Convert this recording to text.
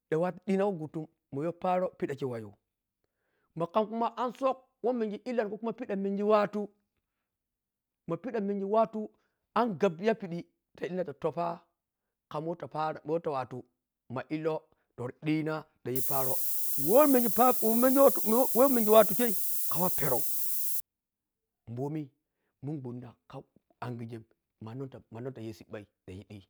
dhan watu dhinha ti khu guttum yho parho pedhakhu warkoye ma kham kuma ansou wah mengi ko kuma pedha mnegi ko kuma pasha mengi watu ma pedha mengi watu anghap yapedhi ta wah para wah ta watu ma illau dhandhina dhanyi parho wah mengi paro mengi wah wah mengi watu khe khawa perho bomi mengbwo dhina mum khau anghighem manhoh taghe siɓɓ mayhdi